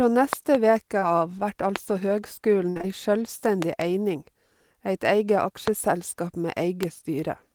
Frå neste veke av vert altså høgskulen ei sjølvstendig eining, eit eige aksjeselskap med eige styre.